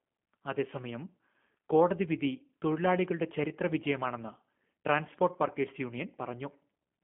അതേസമയം കോടതി വിധി തൊഴിലാളികളുടെ ചരിത്ര വിജയമാണെന്ന് ട്രാൻസ്പോർട്ട് വർക്കേഴ്സ് യൂണിയൻ പറഞ്ഞു